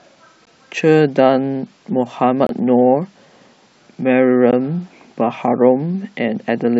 Che Dah Mohamed Noor Mariam Baharom and Adeline